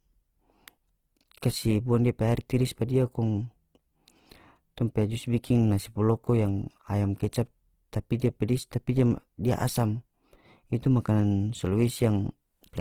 kase buang depe aer tiris pa dia kong tong pe ajus bikin nasi poloko yang ayam kecap tapi dia padis tapi dia dia asam itu makanan sulawesi yang